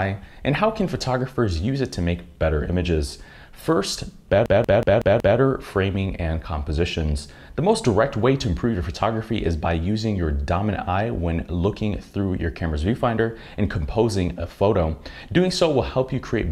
eye and how can photographers use it to make better images? First, better framing and compositions. The most direct way to improve your photography is by using your dominant eye when looking through your camera's viewfinder and composing a photo. Doing so will help you create